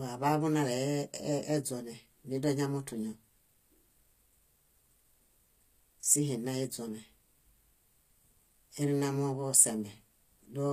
doaḃaḃu naleeźonen nidoñamotuño. Síihe nna iźone, irinamooġo sembe doo